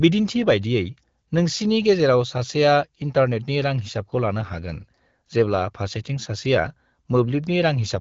बिदिन्थि बायदियै, नोंसिनि गेजेराव सासेआ इन्टारनेटनि रां हिसाबखौ लानो हागोन जेब्ला फारसेथिं सासेआ मोब्लिबनि रां